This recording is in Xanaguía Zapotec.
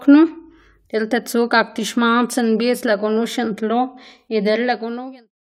knu, dela tedsu gak ti xman, tsiꞌn mbidz lëꞌ gunu xintlo y dela lëꞌ gunu uyintlo